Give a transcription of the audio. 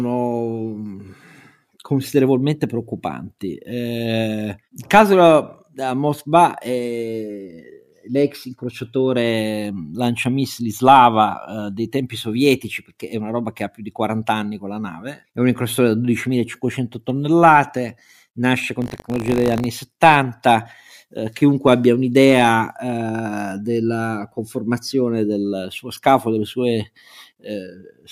sono considerevolmente preoccupanti. Eh, il caso da, da eh, Moskva è eh, l'ex incrociatore mm, lanciamissili slava eh, dei tempi sovietici, perché è una roba che ha più di 40 anni con la nave, è un incrociatore da 12.500 tonnellate, nasce con tecnologie degli anni 70, eh, chiunque abbia un'idea eh, della conformazione del suo scafo, delle sue eh,